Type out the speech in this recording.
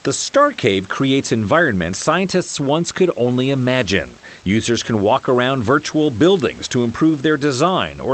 The StarCAVE creates environments scientists once could only imagine. Users can walk around virtual buildings to improve their design or